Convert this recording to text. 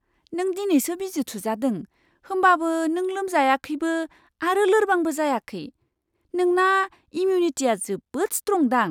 नों दिनैसो बिजि थुजादों, होमबाबो नों लोमजायाखैबो आरो लोरबांबो जायाखै। नोंना इमिउनिटिया जोबोद स्ट्रंदां।